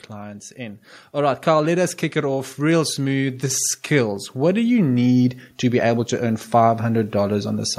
clients in. All right, Carl, let us kick it off real smooth. The skills. What do you need to be able to earn $500 on the